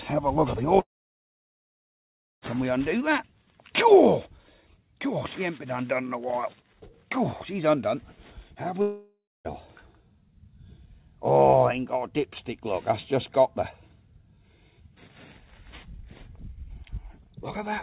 have a look at the oil Can we undo that? Cool! Cool, she ain't been undone in a while. Cool, she's undone. Have we oil? Oh, I ain't got a dipstick, look. That's just got the... Look at that